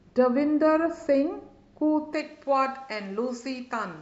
Davinder Singh Khoo Teck Puat and Lucy Tan